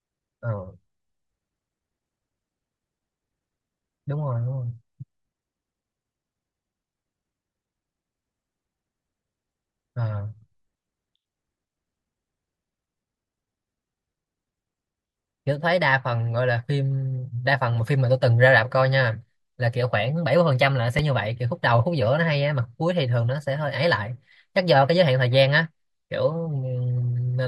ừ. đúng rồi đúng rồi à. kiểu thấy đa phần gọi là phim đa phần mà phim mà tôi từng ra rạp coi nha là kiểu khoảng bảy mươi phần trăm là nó sẽ như vậy kiểu khúc đầu khúc giữa nó hay á mà khúc cuối thì thường nó sẽ hơi ấy lại chắc do cái giới hạn thời gian á kiểu ừm, nên